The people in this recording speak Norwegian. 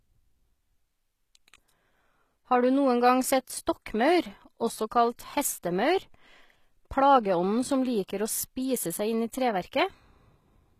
Har du noen gang sett stokkmaur , også kalt hestemaur, plageånden som liker å spise seg inn i treverket?